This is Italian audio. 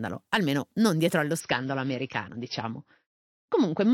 almeno non dietro allo scandalo americano, diciamo. Comunque